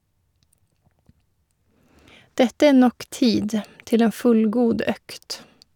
Dette er nok tid til en fullgod økt.